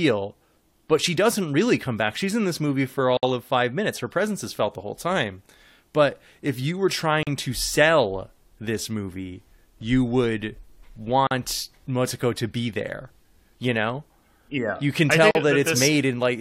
deal. But she doesn't really come back. She's in this movie for all of five minutes. Her presence is felt the whole time. But if you were trying to sell this movie, you would want Motoko to be there, you know? yeah you can tell that, that, it's this... made in like